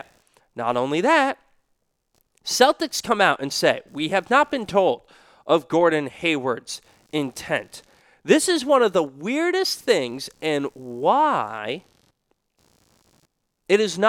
Not only that, Celtics come out and say, We have not been told of Gordon Hayward's intent. This is one of the weirdest things, and why it is